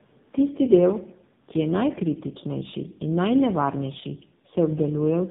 Tisti del, ki je najkritičnejši in najnevarnejši, se obdeluje v